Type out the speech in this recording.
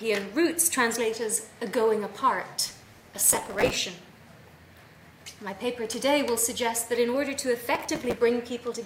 roots translate as a going apart, a separation. My paper today will suggest that in order to effectively bring people